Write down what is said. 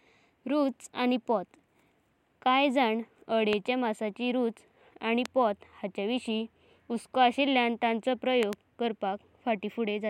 रुचि आनी फोटा कय जाना आधेचें मासाची रुचि आनी फोटा हांचा विषययी हुसको अशिलेंय तांचो प्रयोग करपाक फाटी-फोडे